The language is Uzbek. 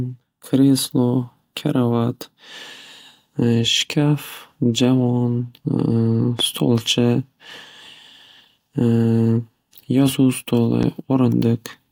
kreslo, karavat, shkaf, javon, stolcha, yozuv stoli, o'rindiq.